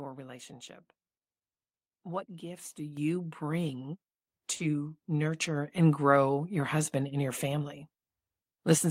relationship? What gifts do you bring to nurture and grow your husband and your family? Listen,